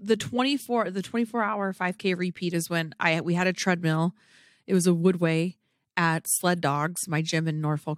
the 24 the 24 hour 5k repeat is when I we had a treadmill. It was a woodway at Sled Dogs, my gym in Norfolk,